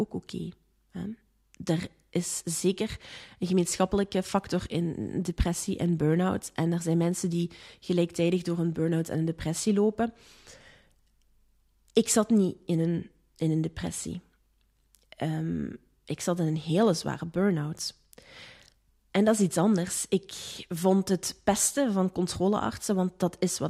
ook oké. er is zeker een gemeenschappelijke factor in depressie en burn-out. En er zijn mensen die gelijktijdig door een burn-out en een depressie lopen. Ik zat niet in een, in een depressie. Ehm, ik zat in een hele zware burn-out. En dat is iets anders. Ik vond het pesten van controleartsen, want dat is wat